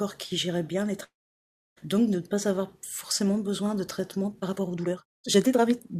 corps qui gérait bien les donc de ne pas avoir forcément besoin de traitements par rapport aux douleurs je